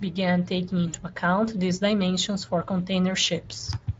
began taking into account these dimensions for container ships.